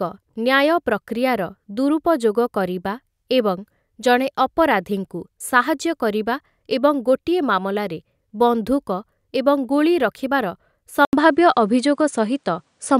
ନ୍ୟାୟ ପ୍ରକ୍ରିୟାର ଦୁରୁପଯୋଗ କରିବା ଏବଂ ଜଣେ ଅପରାଧୀଙ୍କୁ ସାହାଯ୍ୟ କରିବା ଏବଂ ଗୋଟିଏ ମାମଲାରେ ବନ୍ଧୁକ ଏବଂ ଗୁଳି ରଖିବାର ସମ୍ଭାବ୍ୟ ଅଭିଯୋଗ ସହିତ